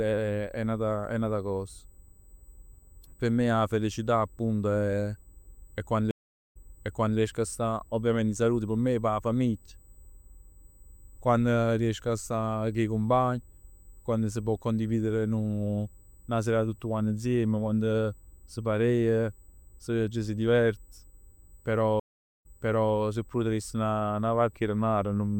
è, chest è n'ata cos, p' me 'a felicità appunto è è quando riesco a sta in salute ovviamente p' me, p' 'a famiglia, quann riesco a sta cu 'e cumpagn. Quando s' pò condividere nu, 'na serata tutt quant insieme, quando s' parea, ci si diverte. Però se pure teness 'na barc 'e denar nun